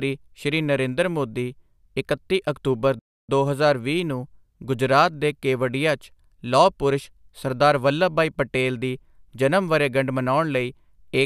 ਸ਼੍ਰੀ ਨਰੇਂਦਰ ਮੋਦੀ ਇਕੱਤੀ ਅਕਤੂਬਰ, ਦੋ ਹਜ਼ਾਰ ਵੀਹ ਨੂੰ ਗੁਜਰਾਤ ਦੇ ਕੇਵਡੀਆ 'ਚ ਲੌਹ ਪੁਰਸ਼ ਸਰਦਾਰ ਵੱਲਭਭਾਈ ਪਟੇਲ ਦੀ ਜਨਮ ਵਰ੍ਹੇਗੰਢ ਮਨਾਉਣ ਲਈ